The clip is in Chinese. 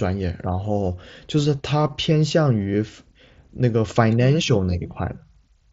专业，然后就是它偏向于 f- 那个 financial 那一块的。